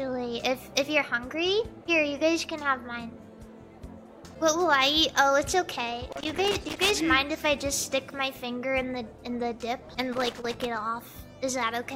actually. If if you're hungry, here, you guys can have mine. What will I eat? Oh, it's okay. Do you guys do you guys mind if I just stick my finger in the in the dip and like lick it off? Is that